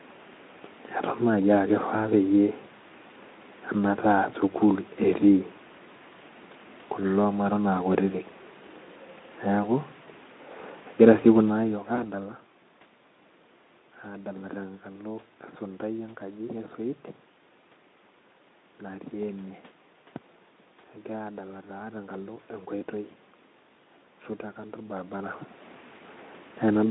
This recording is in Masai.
atan nai akifaa metaa sukul etii kulo amu atan akuttik neaku egira kuna ayiok adala adala tenkalo esuntai esoit natii ene egira adalo tenkalo enkoitoi ashu tenkalo orbaribara neaku